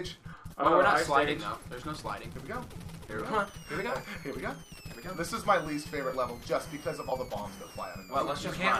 Oh, well, we're not oh, sliding stage. though. There's no sliding. Here we go. Here we go. Here we go. Here we go. Here we go. This is my least favorite level just because of all the bombs that fly out of it. Well, let's you just can't run.